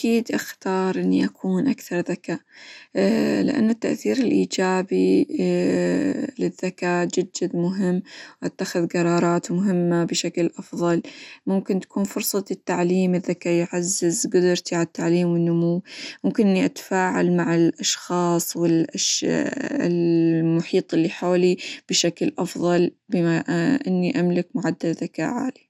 أكيد أختار إني أكون أكثر ذكاء لإنه التأثير الإيجابي للذكاء جد جد مهم، أتخذ قرارات مهمة بشكل أفظل، ممكن تكون فرصة التعليم، الذكاء يعزز قدرتي على التعليم، والنمو، ممكن إني أتفاعل مع الأشخاص، -والأش- والمحيط اللي حولي بشكل أفظل بما إني أملك معدل ذكاء عالي.